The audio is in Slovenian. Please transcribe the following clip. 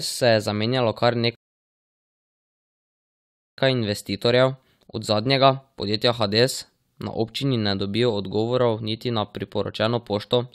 se je zamenjalo kar nekaj investitorjev, od zadnjega, podjetja Hades, na občini ne dobijo odgovorov niti na priporočeno pošto,